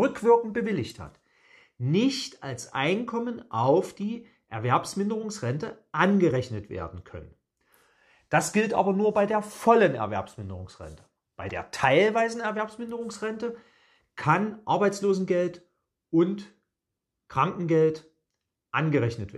rückwirkend bewilligt hat, nicht als Einkommen auf die Erwerbsminderungsrente angerechnet werden können. Das gilt aber nur bei der vollen Erwerbsminderungsrente. Bei der teilweisen Erwerbsminderungsrente kann Arbeitslosengeld und Krankengeld angerechnet